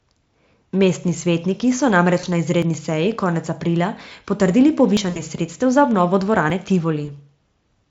Mestni svetniki so namreč na izredni seji konec aprila potrdili povišanje sredstev za obnovo dvorane Tivoli.